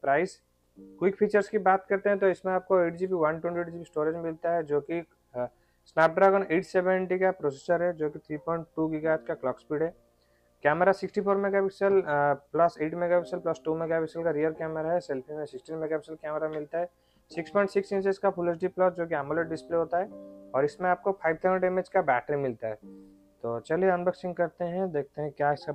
price quick features की बात करते हैं तो इसमें आपको eight G B one twenty G B storage मिलता है जो कि स्नैपड्रैगन एट का प्रोसेसर है जो कि थ्री पॉइंट टू का क्लॉक स्पीड है camera 64 megapixel plus 8 megapixel plus 2 megapixel का रियर कैमरा है सेल्फी में 16 मेगापिक्सल कैमरा मिलता है 6.6 इंचेस का फुल एच प्लस जो कि एमोलेड डिस्प्ले होता है और इसमें आपको 5000 थाउजेंड का बैटरी मिलता है तो चलिए अनबॉक्सिंग करते हैं देखते हैं क्या इसका